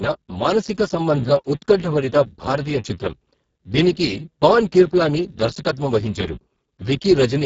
మానసిక సంబంధ ఉత్కంఠభరిత భారతీయ చిత్రం, దీనికి పవన్ కిర్పలానీ దర్శకత్వం వహించారు, వికీ రజని